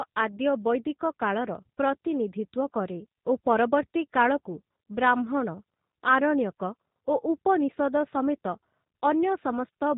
ଆଦ୍ୟ ବୈଦିକକାଳର ପ୍ରତିନିଧିତ୍ଵ କରେ ଓ ପରବର୍ତ୍ତୀ କାଳକୁ ବ୍ରାହ୍ମଣ ଆରଣ୍ୟକ ଓ ଉପନିଷଦ ସମେତ ଅନ୍ୟ ସମସ୍ତ